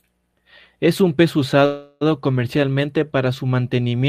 Es un pez usado comercialmente para su mantenimiento